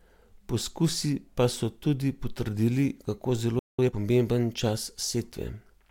Poskusi pa so tudi potrdili, kako zelo je pomemben čas setve.